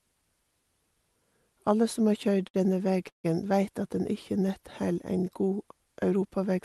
Alle som har køyrd denne vegen veit at den ikkje nett held ein god